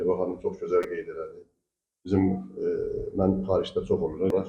Mehriba xanım çox gözəl qeyd Bizim e, mən xaricdə çox oluram, olarak.